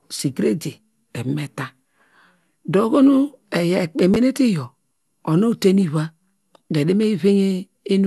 agrade nu eva me ta do oho nu emene te iyio dor onu ote nu iva ede me venye enu